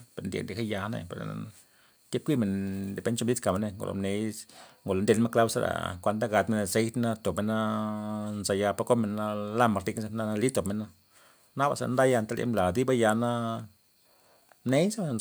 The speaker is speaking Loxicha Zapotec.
ndeja ya' naya perna tya kui'men depen cho medid kamen ngolo mney ngolo nden men klab zera kuan'ta ndegadmen azeitna na tobmena, nzaya pa komen lamen marti yekney nali tobmena, naba ze nday teley mday diba yana mney zabay nzo